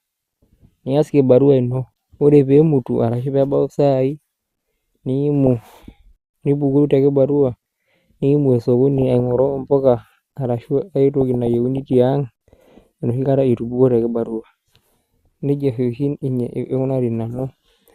nias kibarua ino. Wore pee emutu arashu peebau isai, niimu, nipuku te kibarua niimu osokoni aingorru impuka arashu aitoki nayieuni tiang, enoshikata itupukuo te kibarua. Nejia oshia ikunari nanu